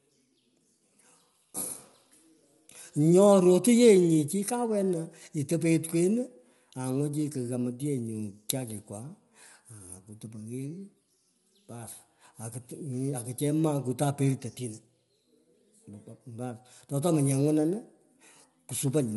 ketu yor nyu ch. Kwen angwon chi yee nyu beamur akuto pegh baas okucheng maa ito peghet ye nyu byakikwa akoto aperit oline. ato temenye angunian hsupany,